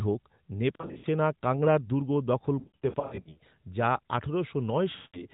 নেপালি সেনা কাংড়ার দুর্গ দখল করতে পারেনি, যা আঠারোশো নয়